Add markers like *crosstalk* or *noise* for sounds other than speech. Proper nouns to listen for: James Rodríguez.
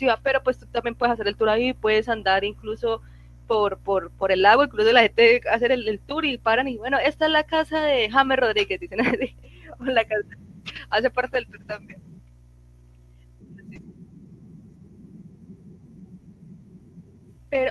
pero pues tú también puedes hacer el tour ahí, puedes andar incluso por, por, por el lago, incluso la gente hacer el, el tour y paran y bueno, esta es la casa de James Rodríguez, dicen así, *laughs* o la casa, hace parte del tour también. Pero